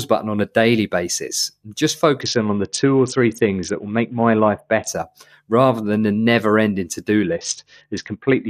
button on a daily basis, just focusing on the two or three things that will make my life better rather than the never ending to do list, has completely